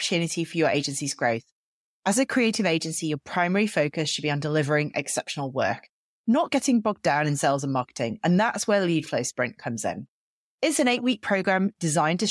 opportunity for your agency's growth. As a creative agency, your primary focus should be on delivering exceptional work, not getting bogged down in sales and marketing. And that's where Lead Flow Sprint comes in. It's an eight week program designed to